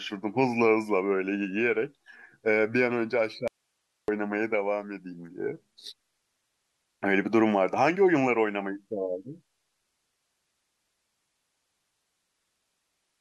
çalışırdım. Hızla hızla böyle yiyerek. Ee, bir an önce aşağıya oynamaya devam edeyim diye. Öyle bir durum vardı. Hangi oyunları oynamayı severdin?